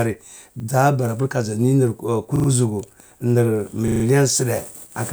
za bara apr kazni nr kuzug nr miliyan sdae aka